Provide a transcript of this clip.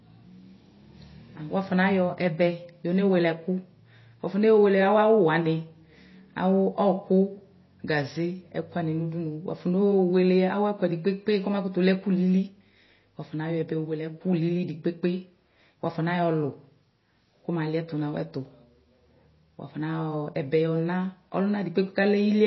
Wʋafɔ nayɔ ɛbɛ yɔne wele ɛkʋ. Wuafɔne wele awʋ awʋ wanɩ wanɩ gaze, ɔkʋ, ɛkʋ wanɩ nʋ ʋdʋnʋ wafɔne wele awʋ ɛkʋɛdɩ kpe kpe kɔma kʋtʋlɛ̭ ɛkʋ lili wafɔna yɔ ɛbɛ wele ɛkʋ lili dɩ kpekpe wafɔnayɔ lʋ kʋ malɩɛtʋ nʋ awʋɛtʋ wakɔna yɔ ɛbɛ na ɔlʋdɩ kalɛ ili